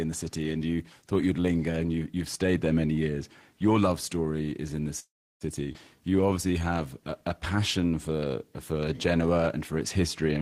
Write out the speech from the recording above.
in the city and you thought you'd linger and you, you've stayed there many years. Your love story is in the city. You obviously have a, a passion for, for Genoa and for its history and